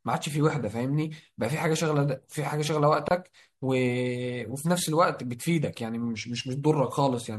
ما عادش في وحده فاهمني بقى في حاجه شغله في حاجه شغله وقتك و... وفي نفس الوقت بتفيدك يعني مش مش مش بتضرك خالص